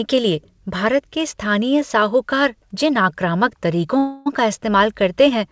के लिए भारत के स्थानीय साहूकार जिन आक्रामक तरीकों का इस्तेमाल करते हैं